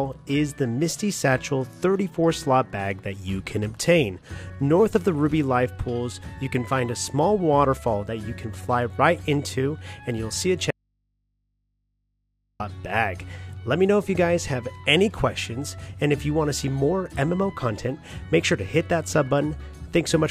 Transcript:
is the Misty Satchel 34 slot bag that you can obtain. North of the Ruby Life Pools, you can find a small waterfall that you can fly right into, and you'll see a chest slot bag. Let me know if you guys have any questions, and if you want to see more MMO content, make sure to hit that sub button. Thanks so much